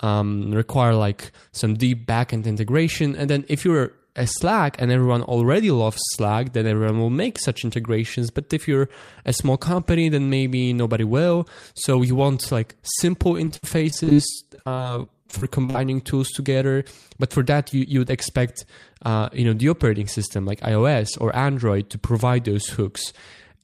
um, require like some deep backend integration. And then if you're a Slack and everyone already loves Slack, then everyone will make such integrations. But if you're a small company, then maybe nobody will. So you want like simple interfaces uh, for combining tools together. But for that, you, you'd expect uh, you know the operating system like iOS or Android to provide those hooks